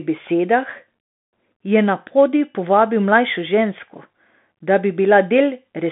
besedah, je na podij povabil mlajšo žensko, da bi bila del